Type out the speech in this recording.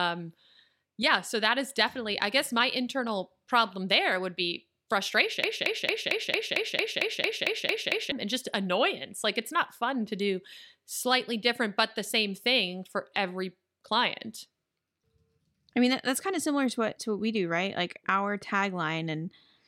um, yeah, so that is definitely, I guess, my internal problem there would be frustration, and just annoyance. Like it's not fun to do slightly different but the same thing for every client. I mean, that, that's kind of similar to what to what we do, right? Like our tagline, and